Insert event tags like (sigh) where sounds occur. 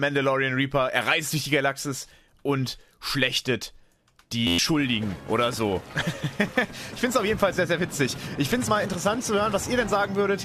Mandalorian Reaper, er reist durch die Galaxis und schlechtet die Schuldigen oder so. (laughs) ich finde es auf jeden Fall sehr, sehr witzig. Ich finde mal interessant zu hören, was ihr denn sagen würdet